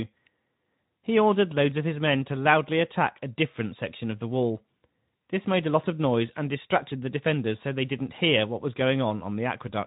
He ordered loads of his men to loudly attack a different section of the wall. This made a lot of noise and distracted the defenders so they didn't hear what was going on on the aqueduct.